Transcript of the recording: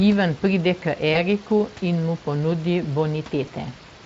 Ivan pride k Eriku in mu ponudi bonitete.